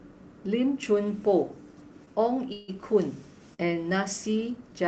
Lim Chuan Poh Ong Ye Kung and Nasir